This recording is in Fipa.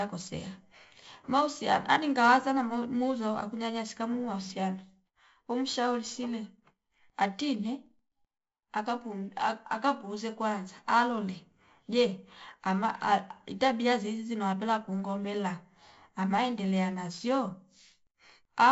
takoseya mahusia ani ngawaza zana muu- muumuzwa akunyanyasika mu mahusiano umshauri silem atile akapu ak- ak- akapuuze kwanza alole je ama itbabia ziizi zinowapela kungombela ama endela nasio